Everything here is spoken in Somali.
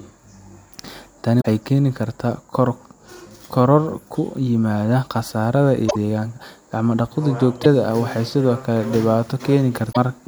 Tani waxay keeni kartaa koror ku yimaada kharashka iyo deegaanka. Gacmo dhaqida joogtada ah waxay sidoo kale dhibaato u keeni kartaa